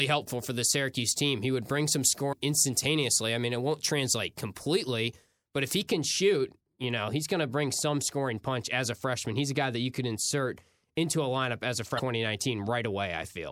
helpful for the Syracuse team. He would bring some scoring instantaneously. I mean, it won't translate completely, but if he can shoot, you know, he's going to bring some scoring punch as a freshman. He's a guy that you could insert into a lineup as a freshman 2019 right away, I feel.